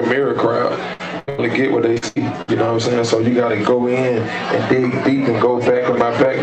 and mirror crowd. They only get what they see. You know what I'm saying? So you gotta go in and dig deep and go back on my